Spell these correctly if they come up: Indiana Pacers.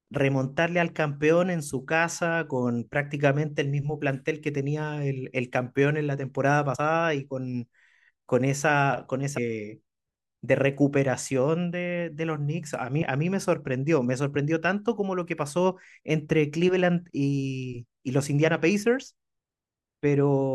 remontarle al campeón en su casa con prácticamente el mismo plantel que tenía el, el campeón en la temporada pasada y con, con esa, con esa de, de recuperación de, de los Knicks, a mí a mí me sorprendió. Me sorprendió tanto como lo que pasó entre Cleveland y y los Indiana Pacers pero,